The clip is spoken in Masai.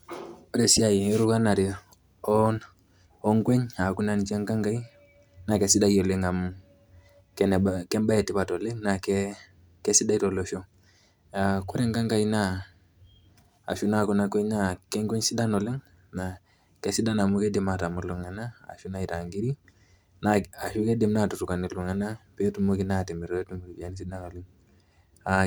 Ore esiai erowanare oonkeny aaku naa ninche nkankai naa keisidai oleng emu embae etipat naa keisidai tolosho naa ore nkankai enaa Kuna kweny naa keisidan oleng, amu keidim iltunganak aitaa nkiri ashu ketumoki iltunganak atimira pee etum iropiyiani sidan oleng.